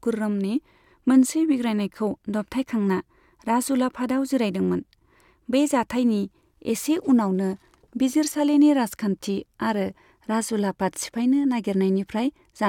खुर्रमनि मोनसे बिग्रायनायखौ दबथायखांना राजउलाफादाव जिरायदोंमोन, बै जाथायनि एसे उनावनो बिजिरसालिनि राजखान्थि आरो राजउलाफाद सिफायनो नागिरनायनिफ्राय